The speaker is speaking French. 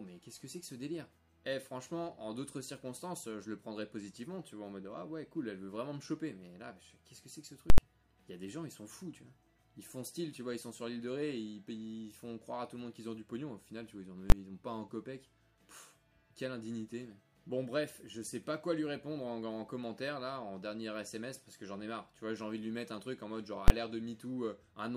mais qu'est-ce que c'est que ce délire Eh, franchement, en d'autres circonstances, je le prendrais positivement, tu vois, en mode ah ouais, cool, elle veut vraiment me choper, mais là, qu'est-ce que c'est que ce truc Il y a des gens, ils sont fous, tu vois ils font style, tu vois, ils sont sur l'île de Ré, ils, font croire à tout le monde qu'ils ont du pognon. Au final, tu vois, ils n'ont ont pas un copec. quelle indignité. Bon, bref, je sais pas quoi lui répondre en, commentaire, là, en dernier SMS, parce que j'en ai marre. Tu vois, j'ai envie de lui mettre un truc en mode genre, à l'air de MeToo, euh, un nom